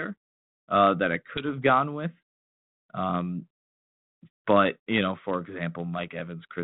there uh, that I could have gone with. Um, but you know, for example, Mike Evans, Chris